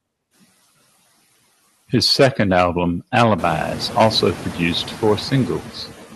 His second album, "Alibis", also produced four singles.